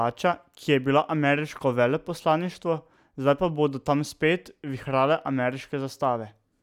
palača, ki je bila ameriško veleposlaništvo, zdaj pa bodo tam spet vihrale ameriške zastave.